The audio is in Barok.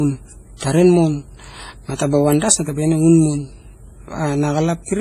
taren mon na taba van das na va ian na- un mon a naxalap kirip